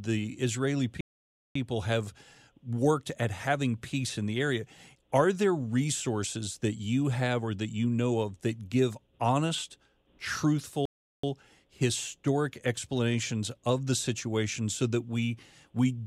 the Israeli people have worked at having peace in the area. Are there resources that you have or that you know of that give honest, truthful, historic explanations of the situation so that we we